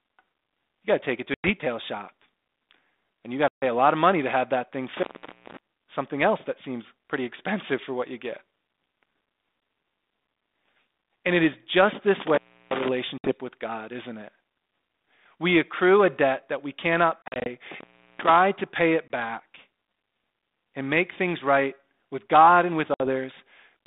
You gotta take it to detail shop. And you gotta pay a lot of money to have that thing Something else that seems pretty expensive for what you get. And it is just this relationship with God, isn't it? we accrue a debt that we cannot pay try to pay it back and make things right with God and with others